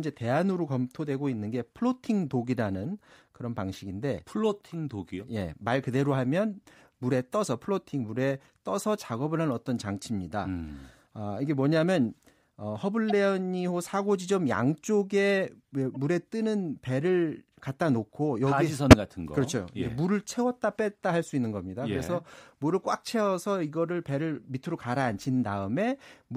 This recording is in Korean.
대안으로 검토되고 있는 게 플로팅 독이라는 그런 방식인데 플로팅 독이요? 예, 말 그대로 하면 물에 떠서 플로팅 물에 떠서 작업을 하는 어떤 장치입니다. 음. 어, 이게 뭐냐면 어, 허블레아니호 사고 지점 양쪽에 물에 뜨는 배를 갖다 놓고 여기 가지선 같은 거 그렇죠. 예. 물을 채웠다 뺐다 할 수 있는 겁니다. 예. 그래서 물을 꽉 채워서 이거를 배를 밑으로 가라앉힌 다음에